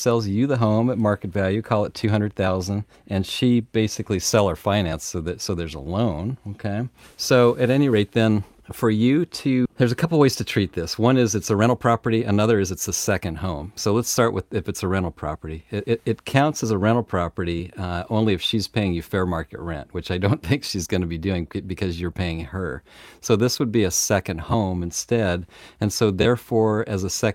sells you the home at market value, call it 200,000, and she basically seller finance so that so there's a loan, okay? So at any rate then for you to there's a couple ways to treat this. One is it's a rental property, another is it's a second home. So let's start with if it's a rental property. It, it, it counts as a rental property uh, only if she's paying you fair market rent, which I don't think she's going to be doing because you're paying her. So this would be a second home instead. And so, therefore, as a second